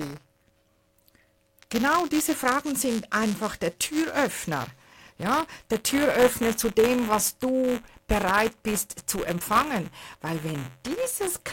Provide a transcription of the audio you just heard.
Genau diese Fragen sind einfach der Türöffner. Ja, der Türöffner zu dem, was du bereit bist zu empfangen. Weil wenn dieses